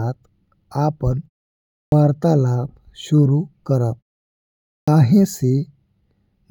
साथ आपन वार्तालाप सुरु करब। काहे से